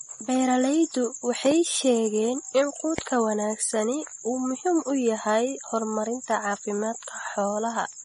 Beeralaydu waxay sheegeen in quudka wanaagsani uu muhiim u yahay horumarinta caafimaadka xoolaha.